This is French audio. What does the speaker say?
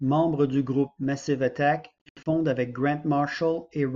Membre du groupe Massive Attack qu'il fonde avec Grant Marshall et